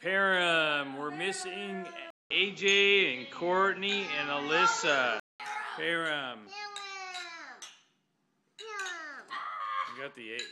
Param, we're missing AJ and Courtney and Alyssa. Param. We got the